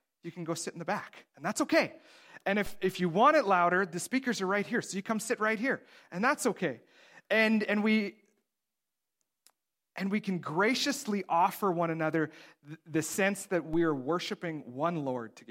you can go sit in the back and that's okay and if if you want it louder the speakers are right here so you come sit right here and that's okay and and we and we can graciously offer one another the sense that we are worshiping one lord